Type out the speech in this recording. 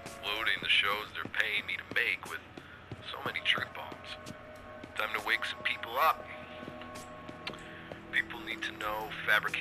I'm loading the shows they're paying me to make with so many trick bombs. Time to wake some people up. People need to know fabricating